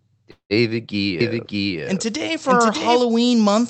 David Guiod. And today, for our Halloween month,